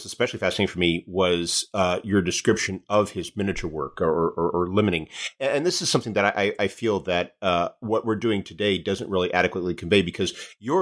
especially fascinating for me was uh, your description of his miniature work or, or, or limning, and this is something that I, I feel that uh, what we're doing today doesn't really adequately convey because you're